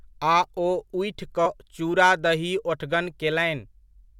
आ ओ उठि कऽ चूड़ा दही ओठगन केलनि।